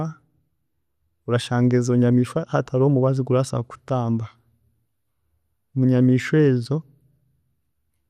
orashanga ezo nyamiishwa hatariho omubazi gurabaasa kutamba. Munyamiishwa ezo